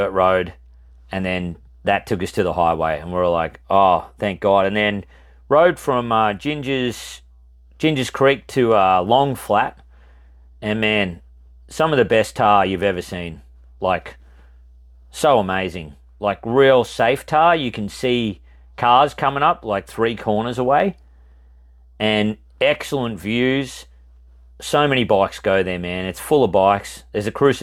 road. And then that took us to the highway. And we were like, oh, thank God. And then rode from uh, Ginger's, Ginger's Creek to uh, Long Flat. And man, some of the best tar you've ever seen. Like, so amazing. Like, real safe tar. You can see cars coming up, like three corners away, and excellent views. So many bikes go there, man. It's full of bikes. There's a